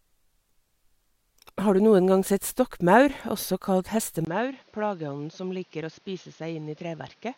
Har du noen gang sett stokkmaur, også kalt hestemaur, plageånden som liker å spise seg inn i treverket?